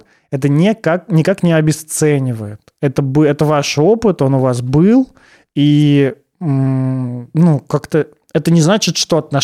это никак, никак не обесценивает. Это, это ваш опыт, он у вас был, и ну, как-то это не значит, что